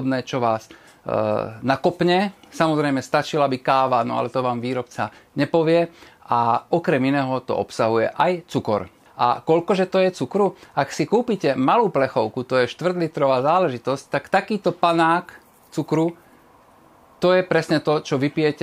čo vás e, nakopne. Samozrejme stačila by káva, no ale to vám výrobca nepovie a okrem iného to obsahuje aj cukor. A koľkože to je cukru? Ak si kúpite malú plechovku, to je 4 litrová záležitosť, tak takýto panák cukru to je presne to, čo vypijete